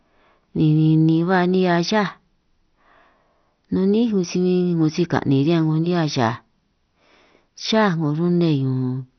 ni ninin ba nihia xa, nun niín un si huin 'ngo si ka'nin riñan 'ngo nihia xaj xa 'ngo rune ñun